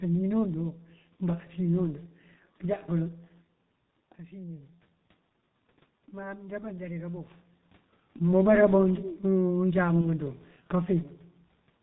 banínund mba basínund unjá kël asínind. Má jábá já rinkabof, mëmobara bá uncáam umënţun kafíiŋu.